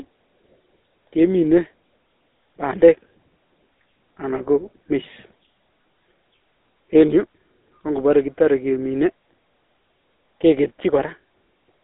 kemine bandek anan ko maize, en yuu ko ng'obore kitore kemine keketyi kora